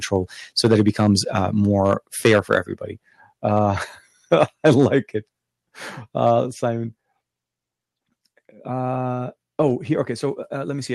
control, so that it becomes uh, more fair for everybody. Uh, I like it, uh, Simon. Uh, Oh, here. Okay, so uh, let me see.